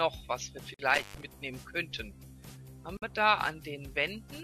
noch, was wir vielleicht mitnehmen könnten? Haben wir da an den Wänden